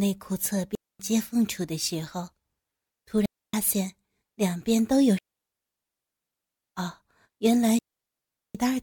内裤侧边接缝处的时候，突然现两边都有哦，原来带